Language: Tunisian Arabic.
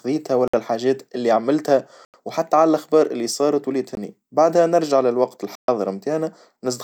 خذيتها والا الحاجات اللي عملتها وحتى على الأخبار اللي صارت واللي تهمني، بعدها نرجع للوقت الحاظر متاعنا